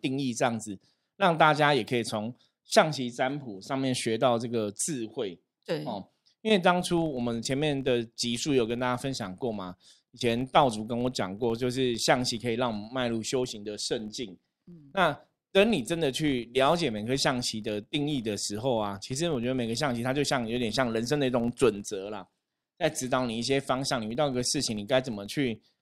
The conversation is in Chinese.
定义这样子。让大家也可以从象棋占卜上面学到这个智慧，对哦，因为当初我们前面的集数有跟大家分享过嘛，以前道祖跟我讲过，就是象棋可以让迈入修行的圣境。嗯，那等你真的去了解每个象棋的定义的时候啊，其实我觉得每个象棋它就像有点像人生的一种准则啦，在指导你一些方向。你遇到一个事情，你该怎么去